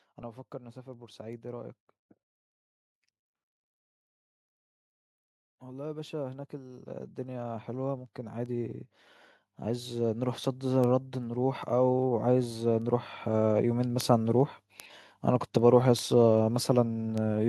انا بفكر نسافر بورسعيد ايه رايك والله يا باشا هناك ال- الدنيا حلوه ممكن عادي عايز نروح صد زي الرد نروح او عايز نروح آه، يومين مثلا نروح انا كنت بروح يس- آه، مثلا آه،